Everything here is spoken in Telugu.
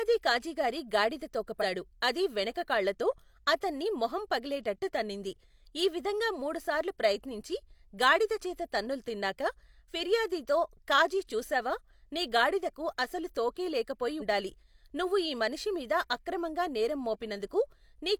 కాజీగారి గాడిదతోక లాగిచూశాడు అది వెనకకాళ్ళతో, అతన్ని మొహం పగిలేటట్టు తన్నింది ఈ విధంగా మూడు సార్లు ప్రయత్నించి గాడిదచేత తన్నులు తిన్నాక, ఫిర్యాదితో కాజీ చూశావా నీ గాడిదకు అసలు తోకే లేకపోయి ఉండాలి, నువ్వు ఈ మనిషిమీద అక్రమంగా నేరం మోపినందుకు నీకు